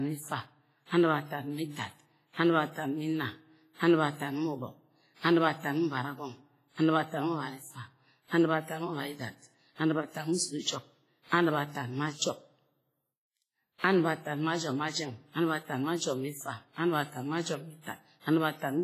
ma ifa. anɨp atat ma itat. anɨp atat ma inna. antɨp atat ma ubo̱k. antɨp atat ma ubara go̱ng. antɨp atat ma ubem ifa. anɨp atar ma ubani idat. antɨp atat ma uzuge job. antɨp atat ma job, anɨp atat ma jo̱b ma jang. anɨp atat ma jọb ma ifa. anɨp atat ma jo̱b ma itat. anɨp atat ma